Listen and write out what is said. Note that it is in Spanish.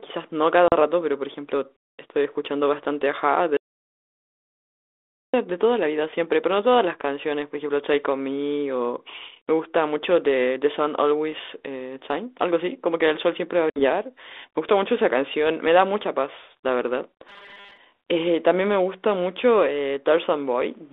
quizás no cada rato, pero por ejemplo, estoy escuchando bastante Ajá, de sé, de toda la vida siempre, pero no todas las canciones, por ejemplo, Take On Me o me gusta mucho de The Sun Always eh, Shine, algo así, como que el sol siempre va a brillar. Me gusta mucho esa canción, me da mucha paz, la verdad. Eh, también me gusta mucho eh, Tarzan Boy